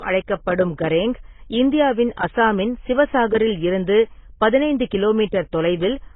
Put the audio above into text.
அழைக்கப்படும் கரேங், இந்தியாவின் அசாமின் சிவசாகரில் இருந்து பதினைந்துகிலோமீட்டர் தொலைவில்